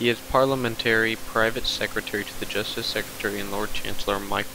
He is Parliamentary Private Secretary to the Justice Secretary and Lord Chancellor, Michael